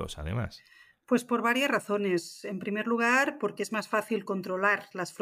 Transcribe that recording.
además? Pues por varias razones. En primer lugar, porque es más fácil controlar las